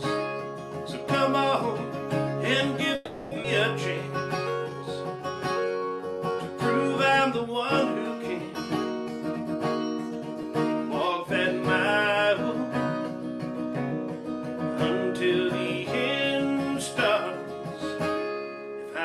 a chance to prove I'm the one who can walk that mile until the end starts. If I've